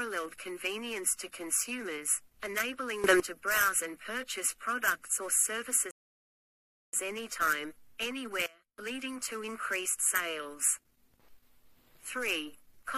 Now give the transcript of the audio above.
convenience to consumers, enabling them to browse and purchase products or services anytime, anywhere, leading to increased sales. 3.